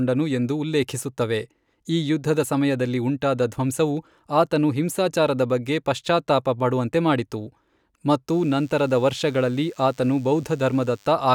ಎಂದು ಉಲ್ಲೇಖಿಸುತ್ತವೆ ಈ ಯುದ್ಧದ ಸಮಯದಲ್ಲಿ ಉಂಟಾದ ಧ್ವಂಸವು ಆತನು ಹಿಂಸಾಚಾರದ ಬಗ್ಗೆ ಪಶ್ಚಾತ್ತಾಪ ಪಡುವಂತೆ ಮಾಡಿತು, ಮತ್ತು ನಂತರದ ವರ್ಷಗಳಲ್ಲಿ, ಆತನು ಬೌದ್ಧ ಧರ್ಮದತ್ತ